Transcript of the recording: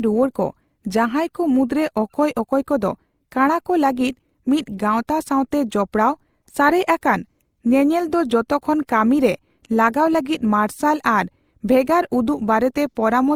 ᱨᱩᱣᱟᱹᱲ ᱠᱚ, ᱡᱟᱸᱦᱟᱭ ᱠᱚ ᱢᱩᱫᱽᱨᱮ ᱚᱠᱚᱭ ᱚᱠᱚᱭ ᱠᱚᱫᱚ ᱠᱟᱬᱟ ᱠᱚ ᱞᱟᱹᱜᱤᱫ ᱢᱤᱫ ᱜᱟᱣᱛᱟ ᱥᱟᱣᱛᱮ ᱡᱚᱯᱲᱟᱣ, ᱥᱟᱨᱮᱡ ᱟᱠᱟᱱ ᱧᱮᱱᱮᱞ ᱫᱚ ᱡᱚᱛᱚ ᱠᱷᱚᱱ ᱠᱟᱹᱢᱤ ᱨᱮ ᱞᱟᱜᱟᱣ ᱞᱟᱹᱜᱤᱫ ᱢᱟᱨᱥᱟᱞ ᱟᱨ ᱵᱷᱮᱜᱟᱨ ᱩᱫᱩᱜ ᱵᱟᱨᱮᱛᱮ ᱯᱚᱨᱟᱢᱚᱥ